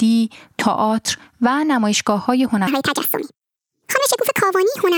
تئاتر و نمایشگاه های هنرهای تجسمی. خانم شکوف کاوانی